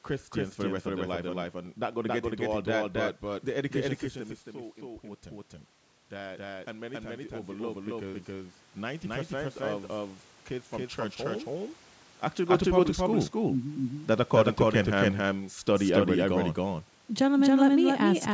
Christians for the rest of their life? And not going to get into all that, but the education system is so important that, and many times they overlook because ninety percent of kids from church home actually go to public school. Mm-hmm. That, according to Ken Ham study, already gone. Gentlemen, let me ask